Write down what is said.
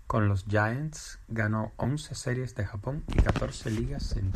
Con los Giants, ganó once Series de Japón y catorce ligas